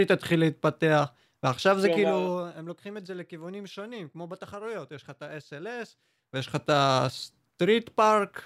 התחיל להתפתח, ועכשיו זה כן, כאילו, הם לוקחים את זה לכיוונים שונים, כמו בתחרויות, יש לך את ה-SLS, ויש לך את הסטריט פארק,